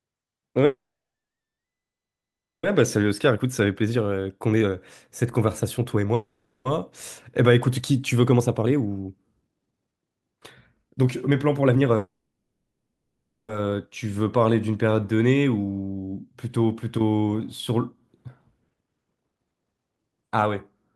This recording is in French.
Ouais, bah salut Oscar, écoute, ça fait plaisir euh, qu'on ait euh, cette conversation, toi et moi. Eh bah écoute, qui tu veux commencer à parler ou... Donc mes plans pour l'avenir, euh, tu veux parler d'une période donnée ou plutôt plutôt sur... le- Ah ouais,